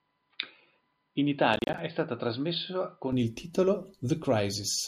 In Italia è stata trasmessa con il titolo "The Crisis".